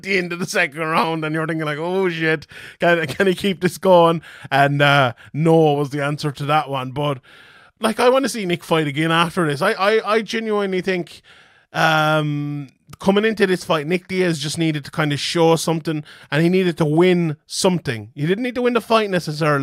the end of the second round, and you're thinking like, oh shit, can can he keep this going? And uh, no was the answer to that one. But like, I want to see Nick fight again after this. I I, I genuinely think. Um, coming into this fight, Nick Diaz just needed to kind of show something, and he needed to win something. He didn't need to win the fight necessarily,